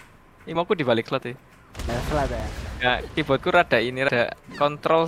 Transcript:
imo aku di balik slot ya slot ya ya keyboardku rada ini rada kontrol